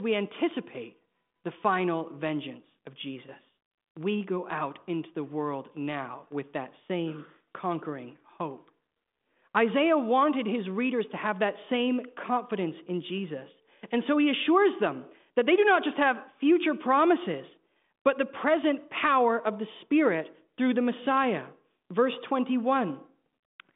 we anticipate the final vengeance of Jesus. We go out into the world now with that same conquering hope. Isaiah wanted his readers to have that same confidence in Jesus. And so he assures them that they do not just have future promises, but the present power of the Spirit through the Messiah. Verse 21